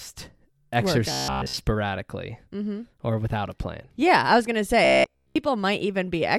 exercise sporadically mm-hmm. or without a plan. Yeah, I was going to say people might even be